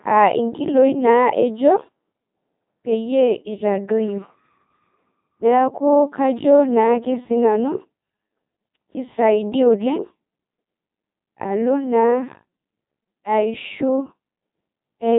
a inkiloi na ejo piitadoyio neaku kajo naake sinanu kisaidia oleng alo na aishi